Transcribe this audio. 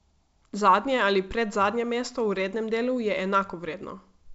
Zadnje ali predzadnje mesto v rednem delu je enako vredno.